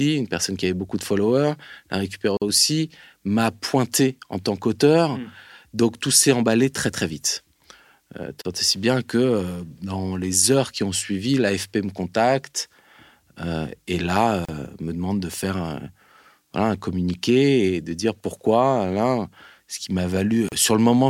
une personne qui avait beaucoup de followers, l'a récupéré aussi, m'a pointé en tant qu'auteur. Hmm. Donc tout s'est emballé très très vite. Euh, tant et si bien que euh, dans les heures qui ont suivi, l'AFP me contacte euh, et là me demande de faire un, communiqué et de dire pourquoi. Là, ce qui m'a valu. Sur le moment,